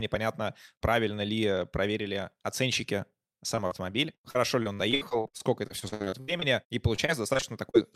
непонятно, правильно ли проверили оценщики сам автомобиль, хорошо ли он доехал, сколько это все займет времени, и получается достаточно такой